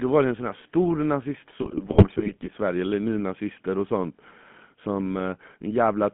Då var det en sån här stor nazistvåg som gick i Sverige, eller nynazister och sånt Som eh, en jävla